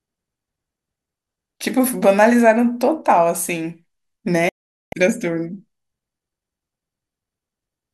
Tipo, banalizaram total, assim, né? transtorno.